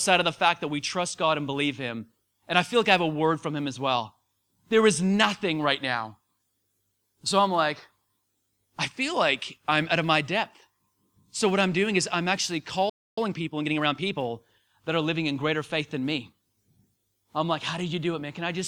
outside of the fact that we trust God and believe Him. And I feel like I have a word from Him as well. There is nothing right now. So I'm like, I feel like I'm out of my depth. So, what I'm doing is I'm actually calling people and getting around people that are living in greater faith than me. I'm like, how did you do it, man? Can I just